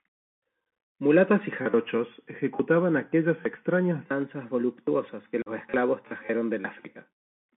mulatas y jarochos ejecutaban aquellas extrañas danzas voluptuosas que los esclavos trajeron del África